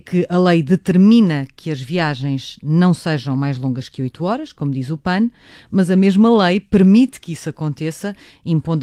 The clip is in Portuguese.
que a lei determina que as viagens não sejam mais longas que 8 horas, como diz o PAN, mas a mesma lei permite que isso aconteça, impondo